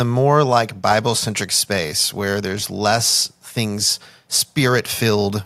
the more like Bible centric space where there's less things spirit filled